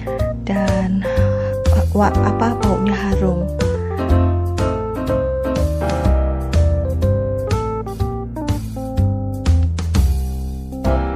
dan eh, apa baunya harum.